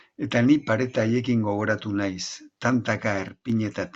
Eta ni pareta haiekin gogoratu naiz, tantaka erpinetatik,